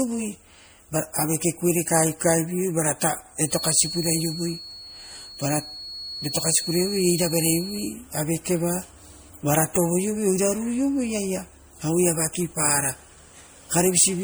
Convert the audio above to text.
aioiovoi, aueke kuiro, etokusi puraiovoi, era kuepieovoi avekeva vara toiovoi itoroiovoi aia awe ia vakipara. Garevisivinaga